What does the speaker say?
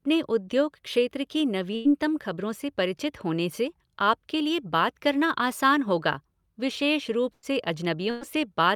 अपने उद्योग क्षेत्र की नवीनतम खबरों से परिचित होने से आपके लिए बात करना आसान होगा, विशेष रूप से अजनबियों से बात